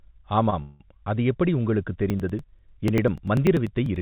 ஆமாம் அது எப்படி உங்களுக்குத் தெரிந்தது என்னிடம் மந்திர வித்தை